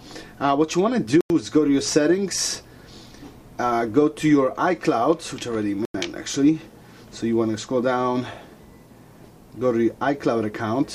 uh, what you want to do is go to your settings, uh, go to your iCloud, which already mentioned actually. So you want to scroll down go to the iCloud account.